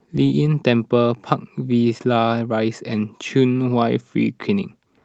Lei Yin Temple Park Villas Rise and Chung Hwa Free Clinic